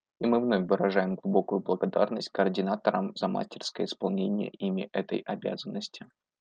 И мы вновь выражаем глубокую благодарность координаторам за мастерское исполнение ими этой обязанности.